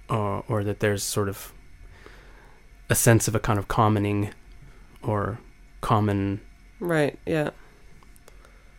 uh, or that there's sort of a sense of a kind of commoning or common. Right. Yeah.